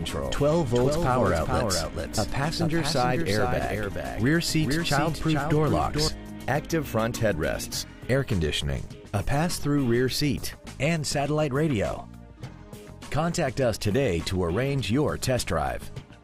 control, 12-volt power outlets, a passenger side airbag, rear seat childproof door locks, active front headrests, air conditioning, a pass-through rear seat, and satellite radio. Contact us today to arrange your test drive.